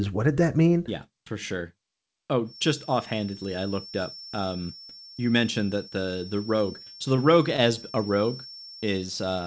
What did that mean? Yeah, for sure. Oh, just offhandedly, I looked up um you mentioned that the the rogue. So the rogue as a rogue is um